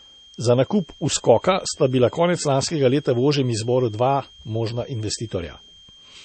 Za nakup Uskoka sta bila konec lanskega leta v ožjem izboru dva možna investitorja.